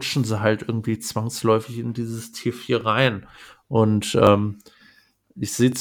rutschen sie halt irgendwie zwangsläufig in dieses Tier 4 rein. Und ähm, ich sehe